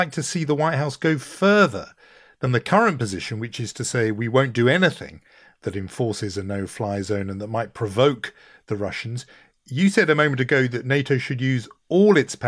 like to see the White House go further than the current position, which is to say we won't do anything that enforces a no fly zone and that might provoke the Russians? You said a moment ago that NATO should use all its